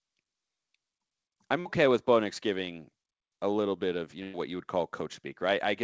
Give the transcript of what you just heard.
I'm okay with Bo Nix giving a little bit of you know what you would call coach speak, right? I